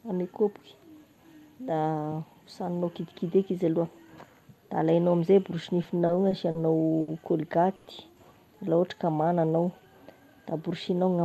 ame kaopy, da hosagninao kidikidy eky izy aloha, da alaignao amin'izay borosy nifinao igny asianao colgate, la ohatry ka magna anao, da borosinao